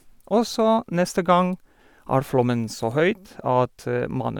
Og så, neste gang er flommen så høyt at mannen